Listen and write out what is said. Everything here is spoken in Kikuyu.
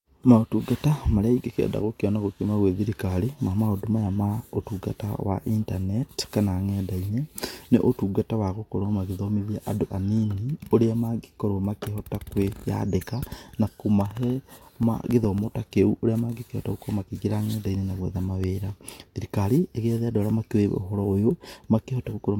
Maũtungata marĩa ingĩkienda gũkĩona gũkiuma gwĩ thirikari ma maũndũ maya ma ũtungata wa intaneti kana ng'enda-inĩ nĩ ũtungata wa gũkorwo magĩthomithia andũ anini ũrĩa magĩkorwo makĩhota kwĩyandĩka na kũmahe gĩthomo ta kĩa ũrĩa mangĩhota gũkorwo makĩingĩra ng'enda-inĩ kwetha ma wĩra. Thirikari igĩethe andũ arĩa makĩũi ũhoro ũyũ makĩhote gukorwo